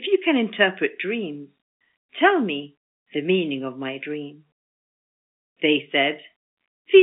you can interpret dreams, tell me the meaning of my dream. They said,